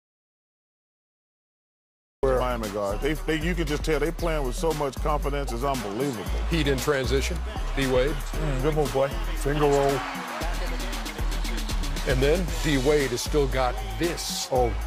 anywhere. against Miami guards. They, they, you can just tell they playing with so much confidence. It's unbelievable. Heat in transition. D-Wade. Mm, good move, boy. Finger roll. And then D-Wade has still got this. Oh,